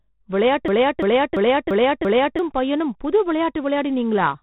விளையாட்டுச் நீயும் பையனும் புது விளையாட்டு விளையாடினீங்களா...